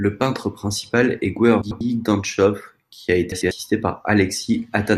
Le peintre principal est Gueorgui Dantchov, qui a été assisté par Aleksi